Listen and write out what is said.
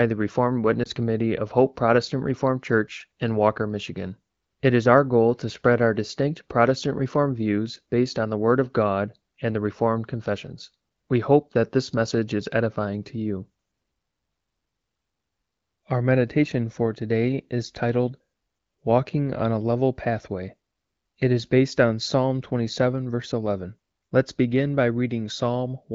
the Reformed Witness Committee of Hope Protestant Reformed Church in Walker, Michigan. It is our goal to spread our distinct Protestant Reformed views based on the Word of God and the Reformed Confessions. We hope that this message is edifying to you. Our meditation for today is titled Walking on a Level Pathway. It is based on Psalm 27, verse 11. Let's begin by reading Psalm